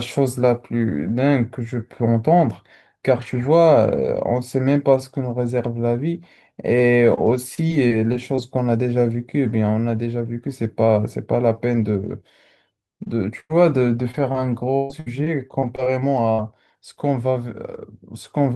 chose la plus dingue que je peux entendre. Car tu vois, euh, on ne sait même pas ce que nous réserve la vie. Et aussi, euh, les choses qu'on a déjà vécues, eh bien, on a déjà vécu, c'est pas, c'est pas la peine de de, tu vois, de, de faire un gros sujet comparément à ce qu'on va, euh, ce qu'on